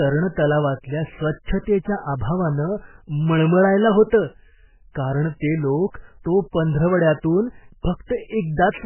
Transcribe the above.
तरण तलावातल्या स्वच्छतेच्या अभावानं मळमळायला होतं, कारण ते लोक तो पंधरवड्यातून फक्त एकदाच